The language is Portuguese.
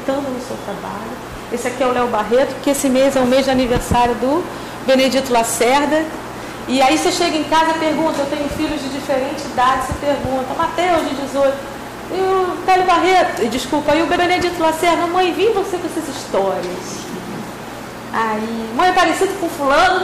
no seu trabalho. Esse aqui é o Léo Barreto, que esse mês é o mês de aniversário do Benedito Lacerda, e aí você chega em casa e pergunta, eu tenho filhos de diferente idade, você pergunta, Mateus de 18, e o Télio Barreto, desculpa, e o Benedito Lacerda, mãe, vi você com essas histórias. Aí, mãe, é parecido com fulano, né?